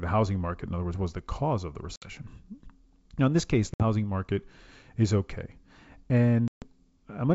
the housing market, in other words, was the cause of the recession. Now, in this case, the housing market is okay, and I'm going